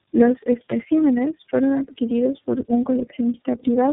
Los especímenes fueron adquiridos por un coleccionista privado